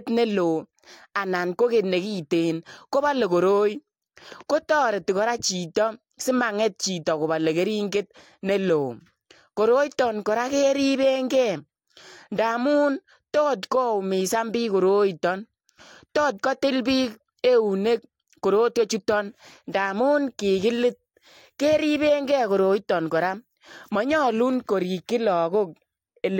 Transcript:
ne loo anan ko keringeet nekiteen kobale koroi kotaretii kora chitoo simangeet chitoo kobale keringeet ne loo koroitaan kora keribeen gei ndamuun tot ko umisaan biik koroitaan tot kotil biik euneek korotweech chutoon ndamuun kikiliit keribeen gei koroitaan kora manyaluu komii lagook ole